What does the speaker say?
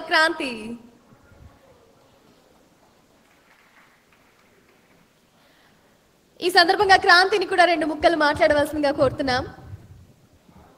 Kranti. ఈ సందర్భంగా క్రాంతిని కూడా రెండు ముక్కలు మాట్లాడవలసిందిగా కోరుతున్నాం